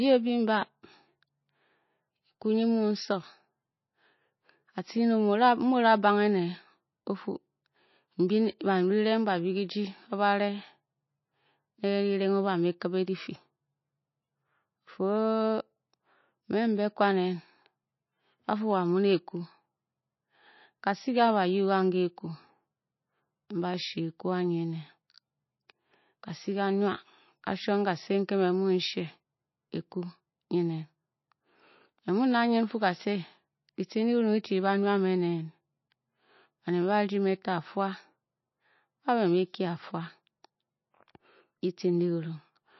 o byi mba, ekwu nyi nmuu nso, atce nyin omu, o muu o-da banghe ne ofu barinreng ba-bii kijyi ba bare, ene nke nri reng-o-ba me e-ki be difii o-fuu o-o-o-o me mbe kwan nen ba-fuu wo amuu ne, ekwu, kasi ka ba yuu gang ke ekwu, m ba-shje ekwu anyi ene, kasi kanwa ka shuom kasi nke me mmu n-shye ekwu nyin nen, me m muu, n da nyid n-fuu ditce ndi diruun dichi kiba nwa me nen, baned mbe ba rdi me to afua, ba ba me e-kye afua ke ditce ndi dirun